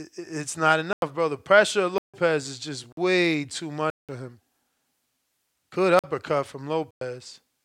it's not enough, bro. The pressure of Lopez is just way too much for him. Good uppercut from Lopez.